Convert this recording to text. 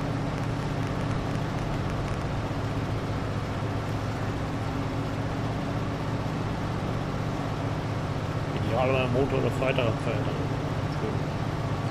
Ideal, Motor oder Freitag Feiertag. Schön.